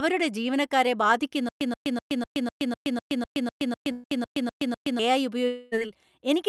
അവരുടെ ജീവനക്കാരെ ബാധിക്കുന്നതൊന്നും എ.ഐ. ഉപയോഗിക്കുന്നതിൽ എനിക്ക്